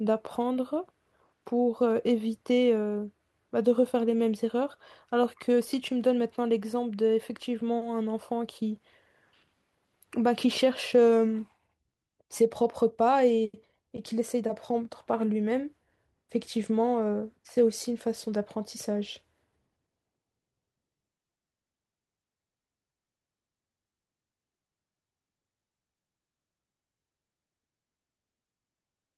d'apprendre. pour euh, éviter euh, bah, de refaire les mêmes erreurs. Alors que si tu me donnes maintenant l'exemple de effectivement un enfant qui, bah, qui cherche euh, ses propres pas et, et qu'il essaye d'apprendre par lui-même, effectivement, euh, c'est aussi une façon d'apprentissage.